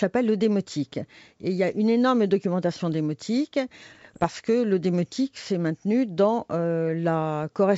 s'appelle le démotique. Et il y a une énorme documentation démotique parce que le démotique s'est maintenu dans euh, la